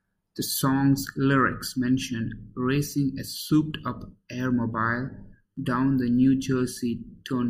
The song's lyrics mention racing a souped-up "air-mobile" down the New Jersey